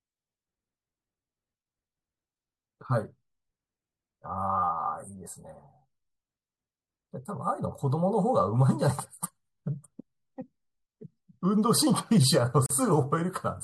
はい。ああ、いいですね。で多分、ああいうの子供の方がうまいんじゃないか。運動神経いいし、あの、すぐ覚えるから、